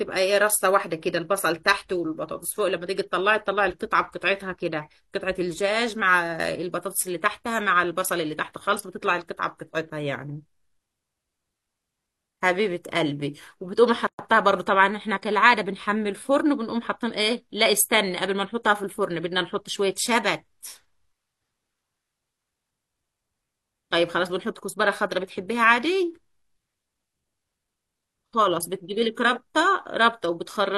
تبقى ايه رصه واحده كده البصل تحت والبطاطس فوق لما تيجي تطلعي تطلعي القطعه بقطعتها كده قطعه الدجاج مع البطاطس اللي تحتها مع البصل اللي تحت خالص بتطلع القطعه بقطعتها يعني حبيبة قلبي وبتقوم حطها برضو طبعا احنا كالعادة بنحمي الفرن وبنقوم حاطين ايه لا استنى قبل ما نحطها في الفرن بدنا نحط شوية شبت طيب خلاص بنحط كزبرة خضراء بتحبيها عادي خلاص بتجيبي لك ربطة ربطة وبتخرطيها